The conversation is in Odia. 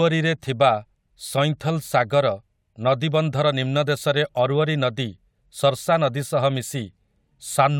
ଅର୍ୱରୀରେ ଥିବା ସୈଁଥଲ୍ ସାଗର ନଦୀବନ୍ଧର ନିମ୍ନଦେଶରେ ଅର୍ୱରୀ ନଦୀ ସର୍ସା ନଦୀ ସହ ମିଶି ସାନ୍ୱନ୍